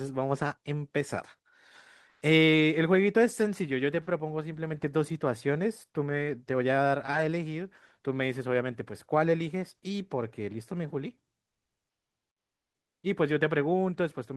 vamos a empezar. Eh, el jueguito es sencillo. Yo te propongo simplemente dos situaciones. Tú me, te voy a dar a elegir. Tú me dices, obviamente, pues, cuál eliges y por qué. ¿Listo, mi Juli? Y pues yo te pregunto, después tú